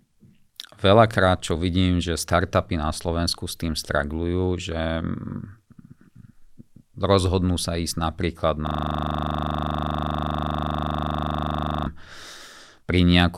veľakrát, čo vidím, že startupy na Slovensku s tým straglujú, že rozhodnú sa ísť napríklad na, tam pri nejakom